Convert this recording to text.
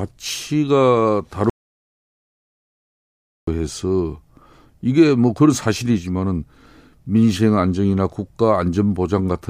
가치가 다르고 해서 이게 뭐 그런 사실이지만은 민생 안정이나 국가 안전 보장 같은